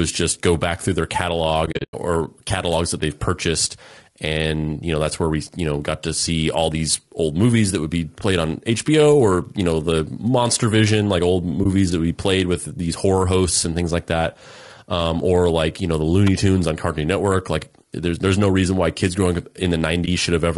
was just go back through their catalog or catalogs that they've purchased and you know that's where we you know got to see all these old movies that would be played on HBO or you know the Monster Vision like old movies that we played with these horror hosts and things like that um, or like you know the Looney Tunes on Cartoon Network like there's there's no reason why kids growing up in the 90s should have ever